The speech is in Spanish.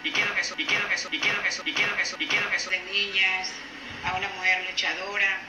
de niñas, a una mujer luchadora,